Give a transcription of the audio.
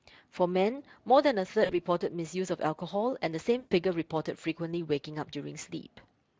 for men more than a third reported misuse of alcohol and the same figure reported frequently waking up during sleep